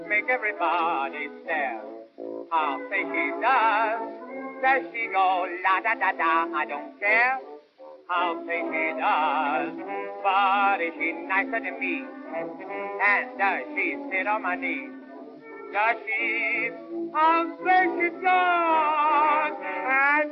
make everybody stare? I think he does there she go, la da da da. I don't care how pretty she does, but is she nicer to me? And does she sit on my knee? Does she? How say she does, and